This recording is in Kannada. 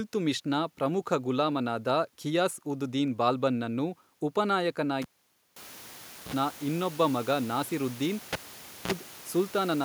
ಇಲ್ತುಮಿಶ್ನ ಪ್ರಮುಖ ಗುಲಾಮನಾದ ಘಿಯಾಸ್ ಉದ್ ದಿನ್ ಬಾಲ್ಬನ್ ನನ್ನು ಉಪನಾಯಕನಾಗಿ ಇನ್ನೊಬ್ಬ ಮಗ ನಾಸಿರುದ್ದೀನ್ ಸುಲ್ತಾನನಾದ